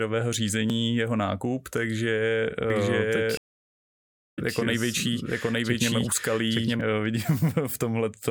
výběrového řízení jeho nákup, takže teď jako největší, řekněme, úskalí vidím v tomhle tomhle